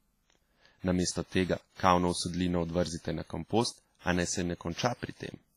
Namesto tega kavno usedlino odvrzite na kompost, a naj se ne konča pri tem.